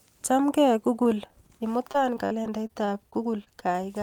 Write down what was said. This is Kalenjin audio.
Chamgee google, imuta kalendaitap google kaikai.